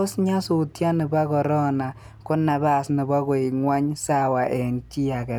nyasutioni ba Korona ko nabas nebo koek ngwony sawa eng chi age